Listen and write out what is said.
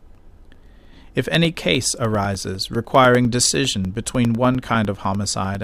If any case arises requiring decision between one kind of homicide